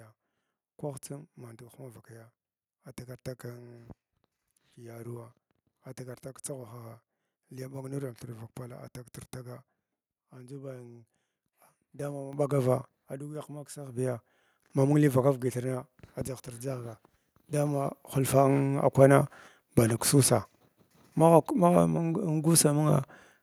kwah tsim ma ndakwah mavakaya artaga tug kin ka yabum atagar tag ktsaghwagha liam ɓag ning kithra vak pala atagtr taga andʒu ba daman da ma ɓa ɓagava aɗugyagh maksagh biya mamung li vaka vakithirna adʒahtir dʒahga dama hulfu akwana band ksusa magh magh mug msausamingha